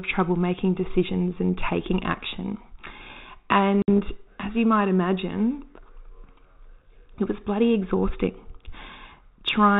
of trouble making decisions and taking action. And as you might imagine, it was bloody exhausting